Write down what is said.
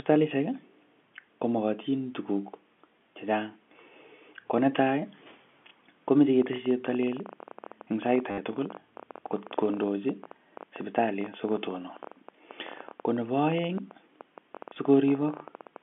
sipitalishek, ko mokotin tuguk chechang. Ko netai, komeche keteshi Cheptalel eng sait age tugul kot kondochi sipitalit asikotonon. Ko nebo aeng, asikoribok